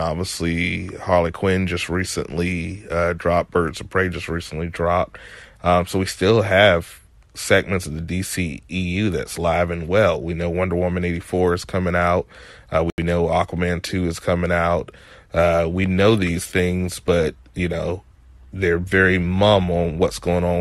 obviously Harley Quinn just recently uh, dropped, Birds of Prey just recently dropped. Um, so we still have segments of the DCEU that's live and well. We know Wonder Woman 84 is coming out, uh, we know Aquaman 2 is coming out. Uh, we know these things, but, you know, they're very mum on what's going on with